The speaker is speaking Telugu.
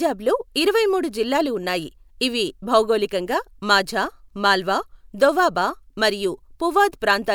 పంజాబ్లో ఇరవైమూడు జిల్లాలు ఉన్నాయి, ఇవి భౌగోళికంగా మాఝా, మాల్వా, దోవాబా మరియు పువాద్ ప్రాంతాలుగా